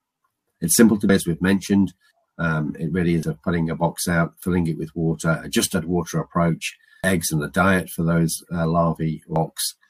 It's simple to as we've mentioned. Um, it really is of putting a box out, filling it with water, a just add water approach, eggs and the diet for those uh, larvae are box.